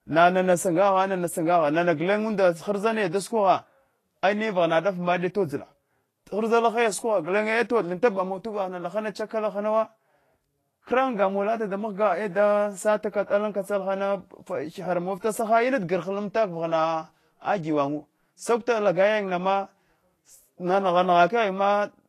nana sanga gha nana sangagha nana gulen unda ghrza sukogho aimhi vaghan a mbade todzila ghiza alahaya sukogho eto thinta mbayin tu uvahana lahana chika lalanuwa kran gol lata mun damfga e da sata alan katsala hana gyara mawaftahan saha inunda y grha amatak va gwanwu sakuta laga nayin nana na nghakaghyin